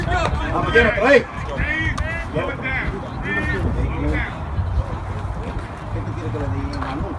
go. I'm gonna get it, late.